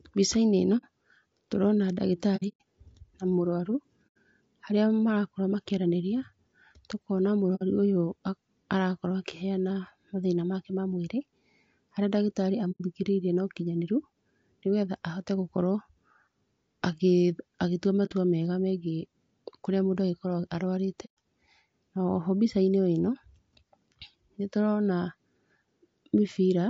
Mbicainĩ ĩno, tũrona ndagĩtarĩ, na mũrũaru, harĩa marakorwo makĩaranĩria, tũkona mũrũaru ũyũ arakorwo akĩheana mathĩna make ma mwĩrĩ harĩa ndagĩtarĩ amũthikĩrĩirie no ũkinyanĩru nĩgetha ahote gũkorwo, agĩ agĩtua matua mega megiĩ kũrĩa mũndũ angĩkorwo arwarĩte , na oho mbicainĩ o ĩno nĩ tũrona, mĩbira